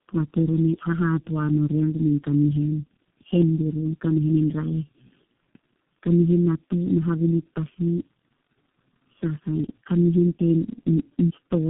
poat erun hahatoan orih henggum mein kanihen. Hen dirun kanihen in raeh, kanihen natu, na habinit tasi, sasai, kanihen tein sto